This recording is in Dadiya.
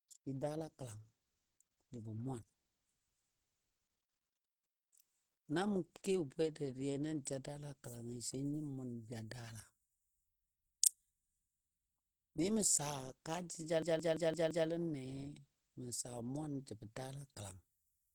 Mə swɨ daala kəlang jəbo mwan. Na mou kebɔ bwe dadiyai na ja daala kəlangi sai nyim mʊn ja daala. Mi mə saa kan jəjalənne mə saa mwan jəbɔ daala kəlang,